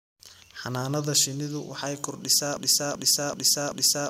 Xannaanada shinnidu waxay kordhisaa